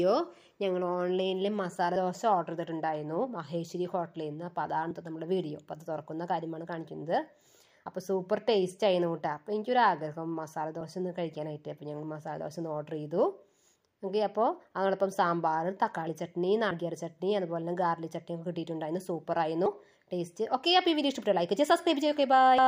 ഞങ്ങൾ ഓൺലൈനിൽ മസാല ദോശ ഓർഡർ ചെയ്തിട്ടുണ്ടായിരുന്നു മഹേശ്വരി ഹോട്ടലിൽ നിന്ന് അപ്പോൾ അതാണ് ഇന്നത്തെ നമ്മുടെ വീഡിയോ അപ്പോൾ അത് തുറക്കുന്ന കാര്യമാണ് കാണിക്കുന്നത് അപ്പോൾ സൂപ്പർ ടേസ്റ്റ് ആയിരുന്നു കേട്ടോ അപ്പോൾ എനിക്കൊരു ആഗ്രഹം മസാല ദോശ ഒന്ന് കഴിക്കാനായിട്ട് അപ്പോൾ ഞങ്ങൾ മസാല ദോശ ഒന്ന് ഓർഡർ ചെയ്തു ഓക്കെ അപ്പോൾ അതോടൊപ്പം സാമ്പാർ തക്കാളി ചട്നി നാളികേര ചട്നി അതുപോലെ തന്നെ ഗാർലിക് ഒക്കെ കിട്ടിയിട്ടുണ്ടായിരുന്നു സൂപ്പറായിരുന്നു ടേസ്റ്റ് ഓക്കെ അപ്പോൾ ഈ വീഡിയോ ഇഷ്ടപ്പെട്ടു ലൈക്ക് ചെയ്യുക സബ്സ്ക്രൈബ് ചെയ്യുക ഓക്കെ ബൈ